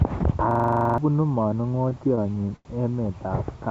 Age kobunu manung'otyot nyi emet ab